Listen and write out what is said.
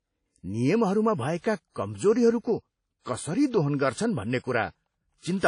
नियमहरूमा भएका कमजोरीहरूको कसरी दोहन गर्छन् भन्ने कुरा